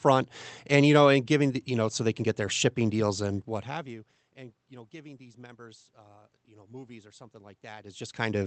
front want, and you know, and giving the, you know so they can get their shipping deals and what have you, and you know, giving these members uh, you know movies or something like that is just kind of